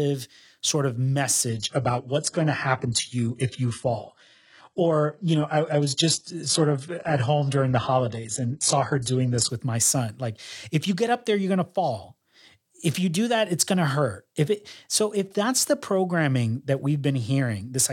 sort of message about what's going to happen to you if you fall. Or, you know, I, I, was just sort of at home during the holidays and saw her doing this with my son. Like, if you get up there, you're going to fall. If you do that, it's going to hurt. If it, so if that's the programming that we've been hearing, this